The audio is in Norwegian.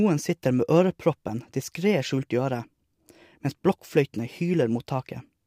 Noen sitter med øreproppen diskret skjult i øret, mens blokkfløytene hyler mot taket.